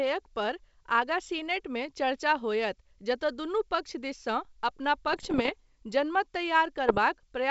पर आगा सीनेटमे चर्चा होयत जतय दुनू पक्ष दिससँ अपना पक्षमे जनमत तैयार करबाक